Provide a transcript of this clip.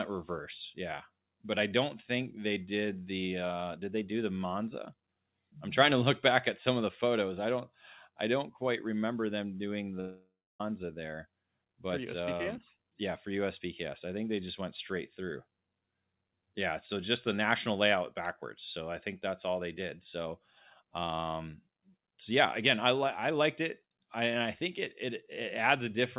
reverse. Yeah, but I don't think they did the. Uh, did they do the Monza? I'm trying to look back at some of the photos. I don't I don't quite remember them doing the Monza there. But for um, yeah, for USPKS, I think they just went straight through. Yeah, so just the national layout backwards. So I think that's all they did. So, um, so yeah, again, I li- I liked it, I, and I think it it, it adds a different